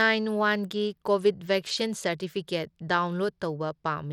Nine ꯋꯥꯟꯒꯤ Covid vaccine certificate download ꯇꯧꯕ ꯄꯥꯝꯃꯤ꯫